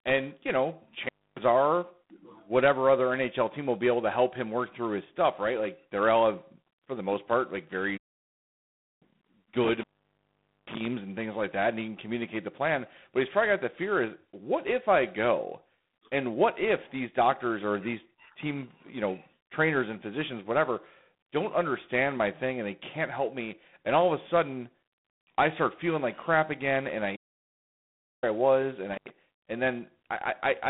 and you know, chances are whatever other NHL team will be able to help him work through his stuff, right? Like they're all have for the most part, like very, good teams and things like that, and he can communicate the plan. But he's probably got the fear is what if I go? And what if these doctors or these team, you know, trainers and physicians, whatever, don't understand my thing and they can't help me. And all of a sudden, I start feeling like crap again, and I, I was, and and then I, I, I